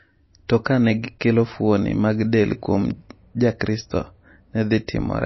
To ka ne gikelo fuoni mag del kuom Jakristo, ne dhi timore?